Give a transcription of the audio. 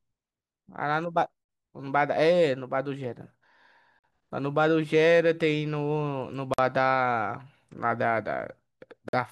ah, Lá no bar. No bar da, é, no bar do Gera. Lá no bar do Gera tem no, no bar da. Lá da, da, da